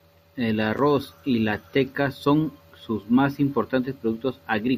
El arroz y la teca son sus más importantes productos agrícolas.